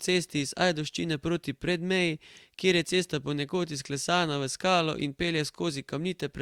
cesti iz Ajdovščine proti Predmeji, kjer je cesta ponekod izklesana v skalo in pelje skozi kamnite